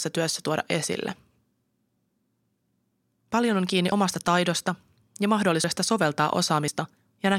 työssä tuoda esille. Paljon on kiinni omasta taidosta ja mahdollisuudesta soveltaa osaamista – ja